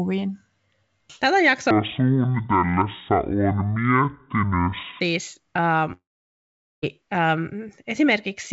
kuviin. Tätä jaksoa suunnitellessa on miettinyt siis ähm, jotenkin ähm, esimerkiksi